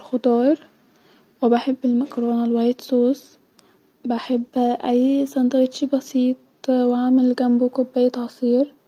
بالخضار-وبحب المكرونه الوايت صوص-بحب اي ساندوتش بسيط واعمل جمبو كوبايه عصير